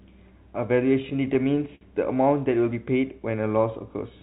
a valuation determines the amount that will be paid when a loss occurs